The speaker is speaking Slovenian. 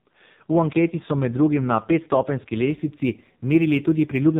V anketi so med drugim na petstopenjski lestvici merili tudi priljubljenost